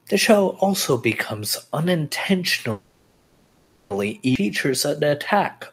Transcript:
The show also becomes unintentionally features an attack